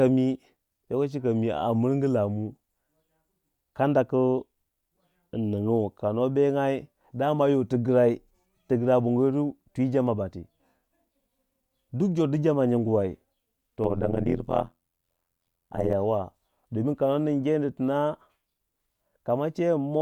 mi yako chika mi a mirgu laamu kadda ku in ningu ka nuwa be ngyai dama yo ti girai ti girai a bongo yuru twi jama bati duk jordu jama nyingu to dangyandi yiri fa a yawwa cika dingin ka no nin jeendi tina kama che min mo